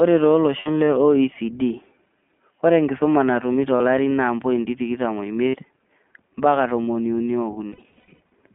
Ore too loshon le OECD, ore enkisuma natumi tolari naa 0.25 mpaka 0.33.